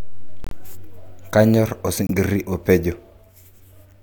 kanyorr osinkirri opejo